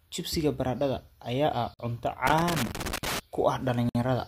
Chips-ka baradhada ayaa ah cunto caan ka ah dhalinyarada.